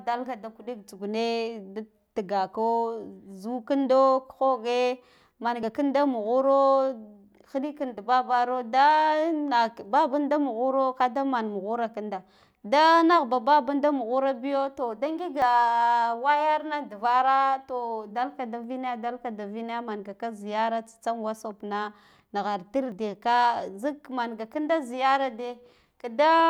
dalka da ƙudek ntsu gune da tiga ko zu ƙindo ghoghe manga ƙindo mughuro khiɗi kin da babaro da na ka baben damughoro ka daman mughow kinda da naghba babir mughoro biyo to da ngiga wayana duvara toh delka da vine delka da vine mangaka ziyara tsitsu in whats’ app na naghartir dika zilo menga ƙindo zryrade kida